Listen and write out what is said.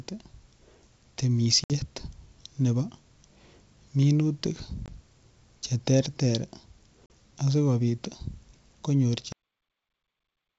temishet nebo minutik cheterter asikobit konyorjigee